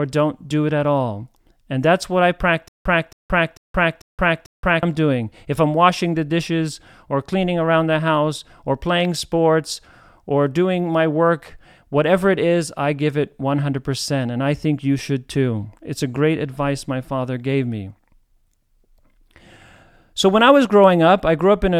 don't do it at all. And that's what I practice I'm doing. If I'm washing the dishes, or cleaning around the house, or playing sports, or doing my work, whatever it is, I give it 100%. And I think you should too. It's a great advice my father gave me. So, when I was growing up, I grew up in